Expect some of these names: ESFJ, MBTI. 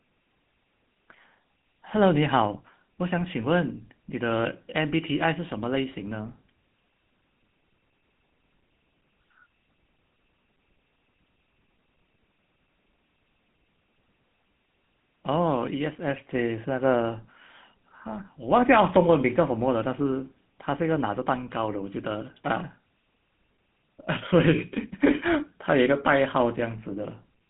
Hello，你好，我想请问你的 MBTI 是什么类型呢？哦，ESFJ 是那个，啊，我忘记叫中文名叫什么了，但是它是一个拿着蛋糕的，我记得啊，啊对，它有一个代号这样子的。